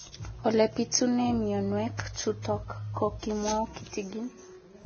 Ole pitune mionwek chutok ko kimwau kitig'�n